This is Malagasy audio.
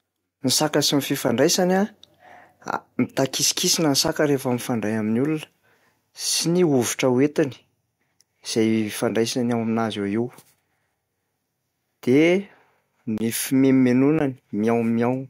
Ny saka sy ny fifandraisany a, a- mitakisikisina ny saka rehefa mifandray amin'ny olona sy ny hovitra hoentiny izay ifandraisany ao aminazy ao io. De ny fimenomenonany miao miao.